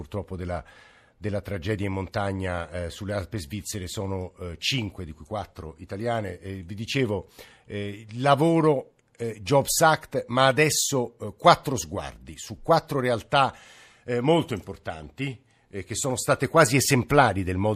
purtroppo della, della tragedia in montagna eh, sulle Alpe svizzere, sono eh, 5, di cui 4 italiane. vi dicevo, lavoro, Jobs Act, ma adesso quattro sguardi su quattro realtà eh, molto importanti eh, che sono state quasi esemplari del modo